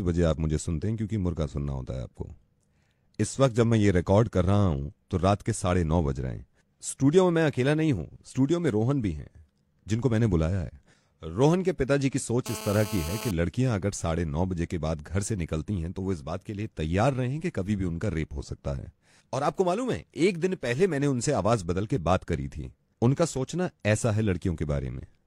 बजे आप मुझे सुनते हैं क्योंकि मुर्गा सुनना होता है आपको इस वक्त जब मैं ये रिकॉर्ड कर रहा हूँ तो रात के साढ़े नौ बज रहे हैं स्टूडियो में मैं अकेला नहीं हूँ स्टूडियो में रोहन भी हैं जिनको मैंने बुलाया है रोहन के पिताजी की सोच इस तरह की है कि लड़कियां अगर साढ़े नौ बजे के बाद घर से निकलती हैं तो वो इस बात के लिए तैयार रहें कि कभी भी उनका रेप हो सकता है और आपको मालूम है एक दिन पहले मैंने उनसे आवाज बदल के बात करी थी उनका सोचना ऐसा है लड़कियों के बारे में